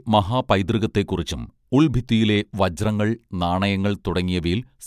മഹാപൈതൃകത്തെ കുറിച്ചും ഉൾഭിത്തിയിലെ വജ്രങ്ങൾ നാണയങ്ങൾ തുടങ്ങിയവയിൽ